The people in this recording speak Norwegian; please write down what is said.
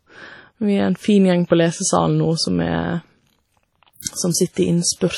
Vi er en fin gjeng på lesesalen nå som er som sitter i innspurten.